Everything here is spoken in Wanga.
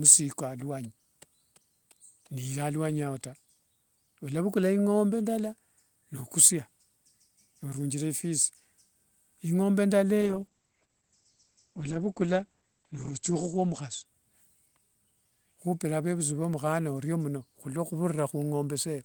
mzigo aluanyi nirialuanyi ao taa olavukula ingombe ndala nokusia orunjire ifisi ingombe ndala eyo olavukula nostia khukhwa mukasi hupira vevusi vaa mukhana orio muno orio khuvurira sa khu ngombe saa